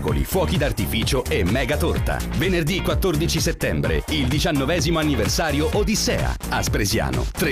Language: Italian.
fuochi d'artificio e mega torta. Venerdì 14 settembre, il diciannovesimo anniversario Odissea. Aspresiano,